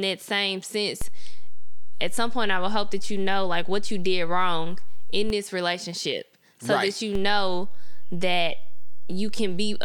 that same sense at some point i will hope that you know like what you did wrong in this relationship so right. that you know that you can be